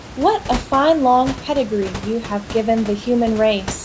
What a fine long pedigree you have given the Human Race!